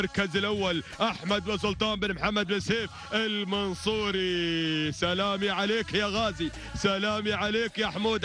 المركز الأول أحمد بن سلطان بن محمد بن سيف المنصوري سلامي عليك يا غازي سلامي عليك يا حمود